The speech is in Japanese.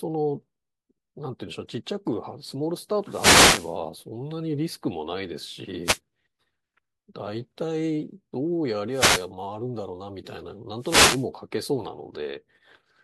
その、なんて言うんでしょう、ちっちゃくは、スモールスタートで始めれば、そんなにリスクもないですし、大体どうやりゃ回るんだろうな、みたいな、なんとなく絵も描けそうなので、